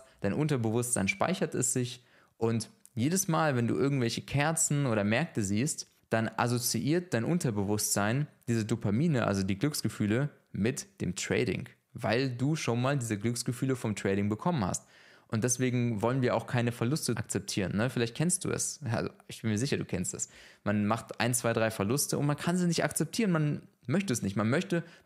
dein Unterbewusstsein speichert es sich und jedes Mal, wenn du irgendwelche Kerzen oder Märkte siehst, dann assoziiert dein Unterbewusstsein diese Dopamine, also die Glücksgefühle, mit dem Trading, weil du schon mal diese Glücksgefühle vom Trading bekommen hast. Und deswegen wollen wir auch keine Verluste akzeptieren. Ne? Vielleicht kennst du es. Also ich bin mir sicher, du kennst es. Man macht ein, zwei, drei Verluste und man kann sie nicht akzeptieren. Man möchte es nicht. Man möchte